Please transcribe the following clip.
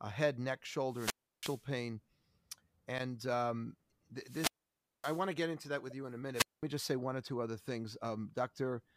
a uh, head, neck, shoulder, pain. And um, to get into that with you in a minute, me just say one or two other things. Um, Dr.